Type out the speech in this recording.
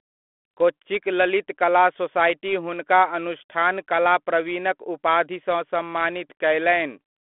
कोच्चिक Lalit Kala society हुनका अनुष्ठान कला प्रवीणक उपाधिसँ सम्मानित कयलनि।